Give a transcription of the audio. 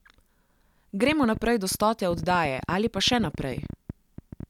Gremo naprej do stote oddaje, ali pa še naprej!